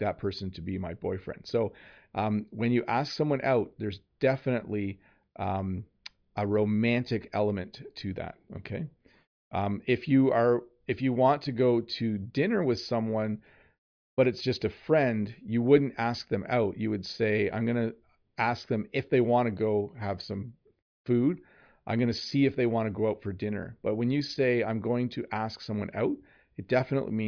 that person to be my boyfriend. So um, when you ask someone out, there's definitely um, a romantic element to that. Okay. Um, if you are, if you want to go to dinner with someone, but it's just a friend, you wouldn't ask them out. You would say, I'm going to ask them if they want to go have some food. I'm going to see if they want to go out for dinner. But when you say, I'm going to ask someone out, it definitely